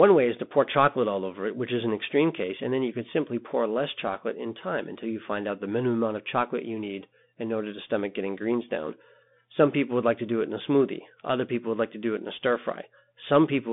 one way is to pour chocolate all over it, which is an extreme case, and then you can simply pour less chocolate in time until you find out the minimum amount of chocolate you need in order to stomach getting greens down. Some people would like to do it in a smoothie. Other people would like to do it in a stir fry. Some people